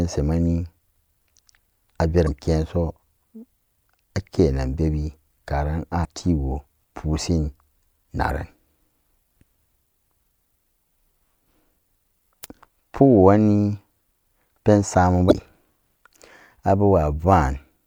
bebpensemani azang veran bebke'enso bebpensemani averan keenso akenan bebbi karan a tiwo pusin nabone ran pukso'ani pensamenbete abewa va'an